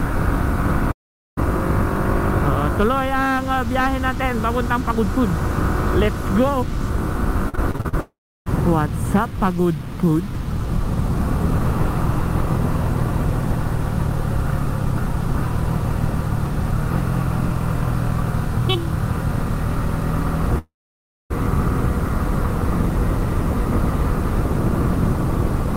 Tuloy ang uh, biyahe natin papuntang Pagudpud. Let's go! What's up, Pagudpud?